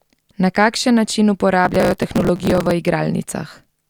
Na kakšen način uporabljajo tehnologijo v igralnicah?